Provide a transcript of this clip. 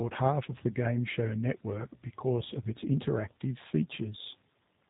half of the Game Show Network because of its interactive features.